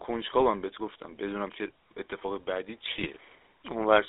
کنجکاوم بهت گفتم بدونم که اتفاق بعدی چیه اون